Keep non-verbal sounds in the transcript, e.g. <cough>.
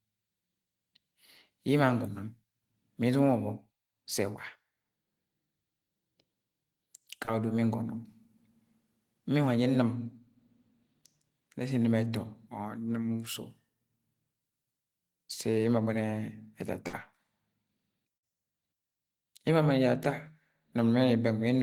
ye nma ngọnọ mi nzọngọ ọbọk sẹ ẹwa gaye odo mi ngọnọ mi nwa nji nnṫm nne sẹ nnṫme ẹtọ or nnṫm nwa uso sẹ emo agbe ni ẹtata <noise> emo agbẹ ni jẹ etata nam nẹmẹ ni bẹng nwi nna